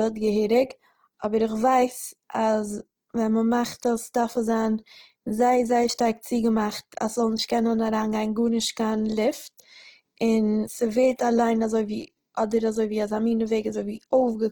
געהעריג, אבער איך ווייס אז ווען מ'מאכט עס דארף עס זיין זייער זייער שטארק צוגעמאכט אז ס'זאל נישט קענען אריינגיין גארנישט קיין לופט, און ס'ווערט אליין אזווי ווי אדער אזוי ווי אזא מינע וועג אזוי אויפגעקאכט